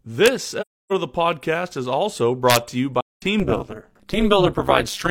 This episode of the podcast is also brought to you by TeamBuildr. Team Builder provides strength